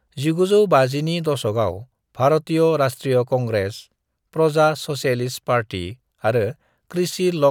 "1950 नि दशकआव भारतीय राष्ट्रीय कंग्रेस, प्रजा सशलिस्ट पार्टी आरो कृषि